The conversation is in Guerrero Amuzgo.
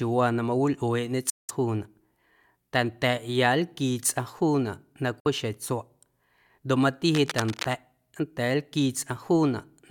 chiuuwaa na mawilꞌueeꞌñe juunaꞌ, ta̱nda̱ꞌ ya nlquii tsꞌaⁿ juunaꞌ na cweꞌ xjeⁿtsuaꞌ ndoꞌ mati jeꞌ ta̱nda̱ꞌ nnda̱a̱ nlquii tsꞌaⁿ juunaꞌ